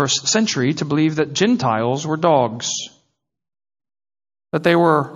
first century to believe that Gentiles were dogs, that they were